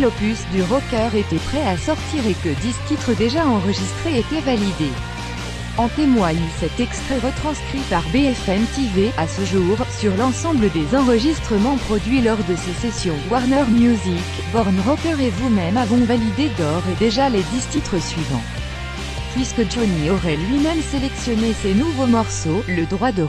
opus du rocker était prêt à sortir et que 10 titres déjà enregistrés étaient validés. En témoigne cet extrait retranscrit par BFM TV, à ce jour, sur l'ensemble des enregistrements produits lors de ces sessions. Warner Music, Born Rocker et vous-même avons validé d'or et déjà les 10 titres suivants. Puisque Johnny aurait lui-même sélectionné ces nouveaux morceaux, le droit de